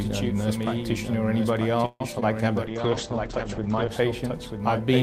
substitute for me, a nurse practitioner or anybody else. I like to have that personal touch with my patients. I've been